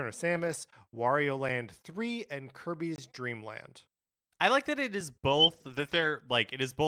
of Samus, Wario Land 3, and Kirby's Dream Land. I like that it is both that they're like it is